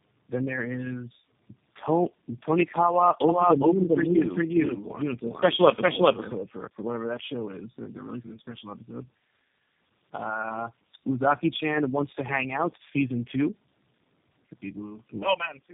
then there is to- tonikawa over the moon for you uniform it's a special episode for for whatever that show is they're, they're releasing a special episode uh uzaki-chan wants to hang out season two for people who. who oh man,